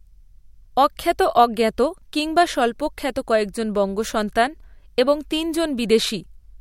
অখ্যাত অজ্ঞাত কিংবা স্বল্পখ্যাত কয়েকজন বঙ্গসন্তান এবং তিনজন বিদেশি